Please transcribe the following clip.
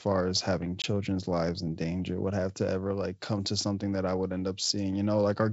far as having children's lives in danger would have to ever like come to something that I would end up seeing, you know, like or